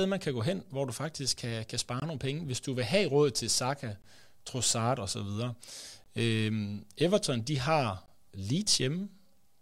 man kan gå hen, hvor du faktisk kan, kan spare nogle penge. Hvis du vil have råd til Saka, Trossard og så videre. Øhm, Everton, de har Leeds hjemme,